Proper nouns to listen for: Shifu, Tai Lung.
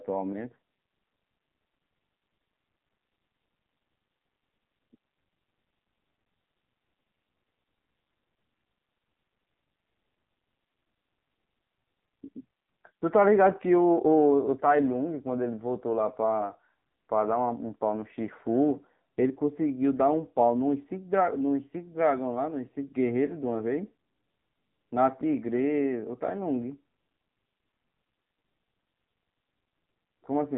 atualmente. Tu tá ligado que o, o, o Tai Lung, quando ele voltou lá pra, pra dar uma- um pau no Shifu, ele conseguiu dar um pau nos cinco, dra nos cinco dragão lá, nos cinco guerreiros de uma vez. Na Tigre, o Tai Lung. Como assim